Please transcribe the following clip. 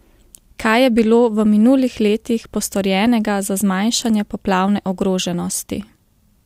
Kaj je bilo v minulih letih postorjenega za zmanjšanje poplavne ogroženosti?